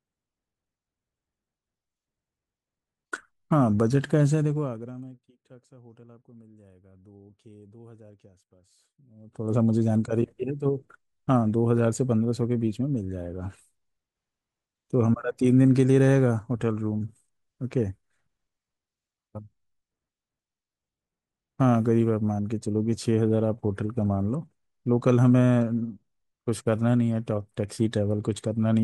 हाँ बजट का ऐसा है देखो आगरा में ठीक ठाक सा होटल आपको मिल जाएगा दो के दो हजार के आसपास अ, थोड़ा सा मुझे जानकारी भी है तो हाँ दो हजार से पंद्रह सौ के बीच में मिल जाएगा तो हमारा तीन दिन के लिए रहेगा होटल रूम ओके हाँ करीब आप मान के चलो कि छः हज़ार आप होटल का मान लो लोकल हमें कुछ करना नहीं है टॉक टैक्सी ट्रैवल कुछ करना नहीं